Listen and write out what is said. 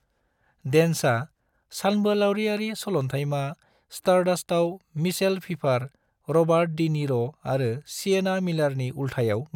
डेन्सआ सानबोलावरियारि सलन्थायमा स्टारडास्टआव मिशेल फिफार, रबार्ट डी नीर' आरो सिएना मिलारनि उल्थायाव